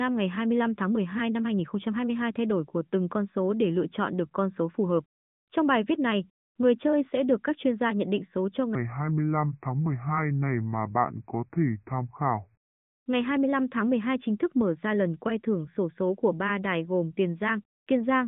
Nam ngày 25 tháng 12 năm 2022 thay đổi của từng con số để lựa chọn được con số phù hợp. Trong bài viết này, người chơi sẽ được các chuyên gia nhận định số cho ngày 25 tháng 12 này mà bạn có thể tham khảo. Ngày 25 tháng 12 chính thức mở ra lần quay thưởng sổ số của ba đài gồm Tiền Giang, Kiên Giang,